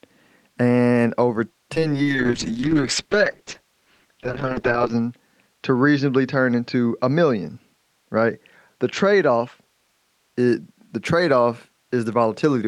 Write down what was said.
and over 10 years, you expect that 100,000 to reasonably turn into a million, right? The trade-off it, the trade-off is the volatility.